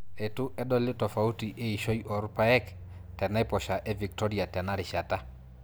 Eitu edoli tofauti eishoi oorpaek te tenaiposha e victoria tena rishata.